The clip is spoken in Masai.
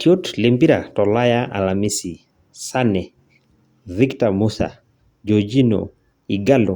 Iratiot lempira tolaya alamisi: Sane, Victor musa, JORGINHO, Ighalo,